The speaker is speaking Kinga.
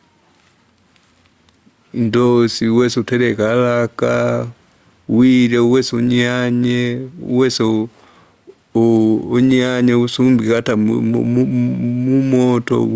Ndosi uwese utereka alaka, wirya uwese unyianye, uwese u- u- unyanye wusumbike ata mui- mu- mu- mu- mumoto